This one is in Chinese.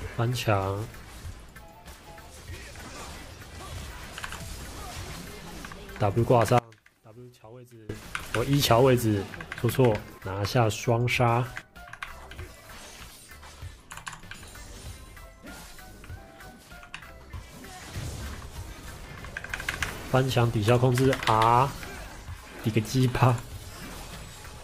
翻墙，W 挂上，W 桥位置，我一桥位置出错，拿下双杀。翻墙抵消控制啊！一个鸡巴。